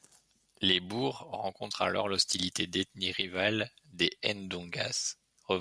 Les boers rencontrent alors l'hostilité d'ethnies rivales des Ndongas